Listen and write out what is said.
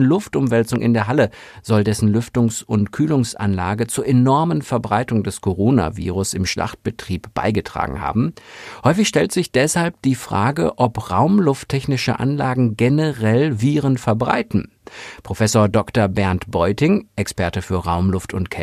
Luftumwälzung in der Halle soll dessen Lüftungs- und Kühlungsanlage zur enormen Verbreitung des Coronavirus im Schlachtbetrieb beigetragen haben. Häufig stellt sich deshalb die Frage, ob raumlufttechnische Anlagen generell Viren verbreiten. Professor Dr. Bernd Beuting, Experte für Raumluft- und